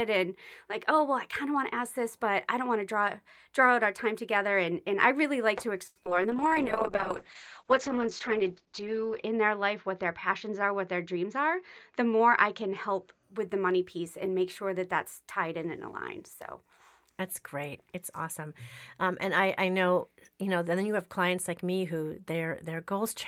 and like oh well i kind of want to ask this but i don't want to draw draw out our time together and and i really like to explore and the more i know about what someone's trying to do in their life what their passions are what their dreams are the more i can help with the money piece and make sure that that's tied in and aligned so that's great. It's awesome. Um, and I, I know, you know, then you have clients like me who their their goals